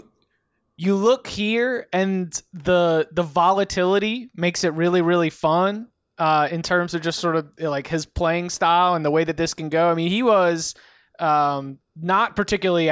you look here and the the volatility makes it really really fun uh, in terms of just sort of like his playing style and the way that this can go. I mean, he was um, not particularly